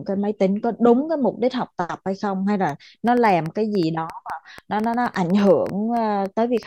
cái máy tính có đúng cái mục đích học tập hay không hay là nó làm cái gì đó mà nó nó nó ảnh hưởng ờ, tới việc